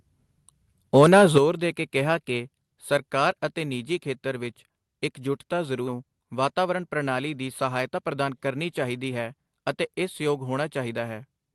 ਉਹਨਾਂ ਜੋ਼ਰ ਦੇ ਕੇ ਕਿਹਾ ਕੀ ਸਰਕਾਰ ਅਤੇ ਨਿਜੀ ਖੇਤਰ ਵਿੱਚ ਇੱਕਜੁਟਤਾ ਜ਼ਰੂਰੀ ਨੂੰ ਵਾਤਾਵਰਣ ਪ੍ਰਣਾਲੀ ਦੀ ਸਹਾਇਤਾ ਪ੍ਰਦਾਨ ਕਰਨੀ ਚਾਹੀਦੀ ਹੈ ਅਤੇ ਇਸ ਯੋਗ ਹੋਣਾ ਚਾਹੀਦਾ ਹੈ।